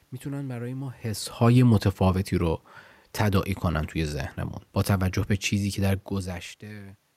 میتونن برای ما حس های متفاوتی رو تدائی کنن توی ذهنمون با توجه به چیزی که در گذشته